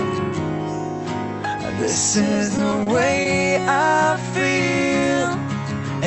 This is the way I feel